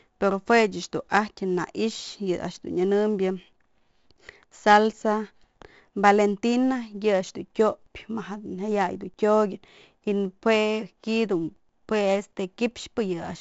pero jue ëch du ajtyë në i'ixë yë a'ax du nyënëmbyë salsa valentina, ye a'ax du tyopyë, mä jedun jaya'ay dun tyokëy jue ji'i dun jue este kyëxpë yë a'ax